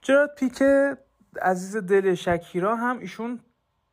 جراد پیکه عزیز دل شکیرا هم ایشون